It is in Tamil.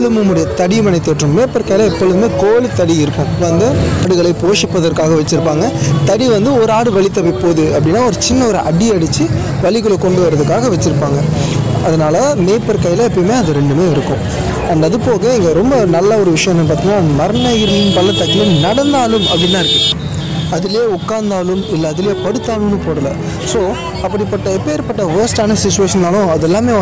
உங்களுடைய தடியும் அணை தோற்றும் மேற்பற்கையில் எப்பொழுதுமே கோழி தடி இருக்கும் வந்து ஆடுகளை போஷிப்பதற்காக வச்சுருப்பாங்க தடி வந்து ஒரு ஆடு வழி தப்பி போகுது அப்படின்னா ஒரு சின்ன ஒரு அடி அடித்து வலிகளை கொண்டு வரதுக்காக வச்சுருப்பாங்க அதனால் மேப்பர் கையில் எப்பயுமே அது ரெண்டுமே இருக்கும் அண்ட் அது போக இங்கே ரொம்ப நல்ல ஒரு விஷயம் என்னன்னு பார்த்தீங்கன்னா மரணகிரியின் பள்ளத்தாக்கில் நடந்தாலும் அப்படின்னு இருக்குது அதிலே உட்கார்ந்தாலும் இல்லை அதிலே படுத்தாலும்னு போடலை ஸோ அப்படிப்பட்ட எப்பேற்பட்ட வேர்ஸ்டான சுச்சுவேஷனாலும் அது எல்லாமே